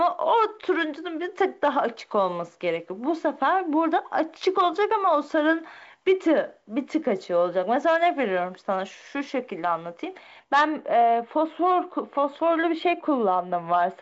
Ama o turuncunun bir tık daha açık olması gerekiyor. Bu sefer burada açık olacak ama o sarının bir tık bir tık açığı olacak. Mesela örnek veriyorum sana şu şekilde anlatayım. Ben e, fosfor fosforlu bir şey kullandım varsa.